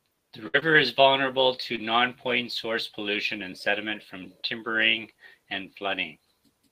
The river is vulnerable to Nonpoint source pollution and sediment from timbering and flooding.